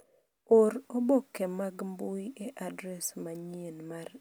Or oboke mag mbui e adres manyien mar